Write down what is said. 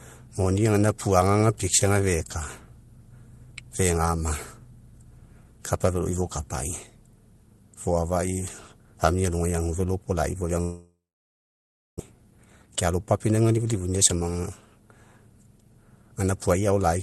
moni gainaga, puaga piksaga feka, fegama. Kapa veloi fokapai. Foafai alogai agu velo opolai foafia, Ke alo papinauga lilifunia, samaga, gaina puaia ao lai